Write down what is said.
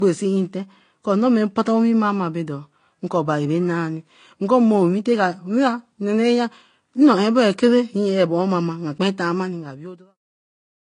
see nten. Mpata owin mai bado, nko obari bae nae ni, nmowi nonnee ra jah. Nno akere abo nka kparan tamani nga weeh odo ba osinaka